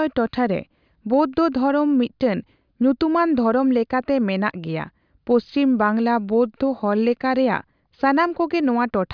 ᱴᱚᱴᱷᱟ ᱨᱮ ᱵᱳᱫᱽᱫᱷᱚᱫᱷᱚᱨᱚᱢ ᱢᱤᱫᱴᱟᱝ ᱧᱩᱛᱩᱢᱟᱢ ᱫᱷᱚᱨᱚᱢ ᱞᱮᱠᱟᱛᱮ ᱢᱮᱱᱟᱜ ᱜᱮᱭᱟ, ᱯᱚᱪᱷᱤᱢ ᱵᱟᱝᱞᱟ ᱵᱳᱫᱽᱫᱷᱚ ᱦᱚᱲᱞᱮᱠᱷᱟ ᱨᱮᱭᱟᱜ ᱥᱟᱱᱟᱢ ᱠᱚᱜᱮ ᱱᱚᱣᱟ ᱴᱚᱴᱷᱟ